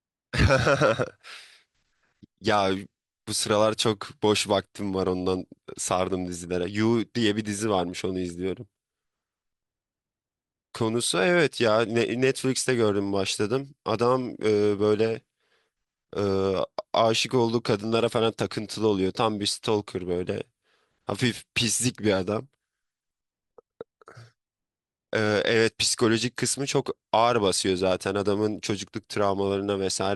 Ya bu sıralar çok boş vaktim var ondan sardım dizilere. You diye bir dizi varmış onu izliyorum. Konusu evet ya Ne- Netflix'te gördüm başladım. Adam e, böyle e, aşık olduğu kadınlara falan takıntılı oluyor. Tam bir stalker böyle. Hafif pislik bir adam. Ee, Evet psikolojik kısmı çok ağır basıyor zaten adamın çocukluk travmalarına vesaire